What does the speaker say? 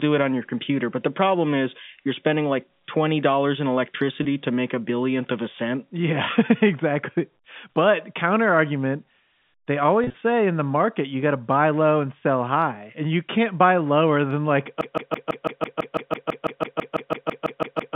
do it on your computer. But the problem is you're spending like $20 in electricity to make a billionth of a cent. Yeah, exactly. But counter argument, they always say in the market, you got to buy low and sell high. And you can't buy lower than like a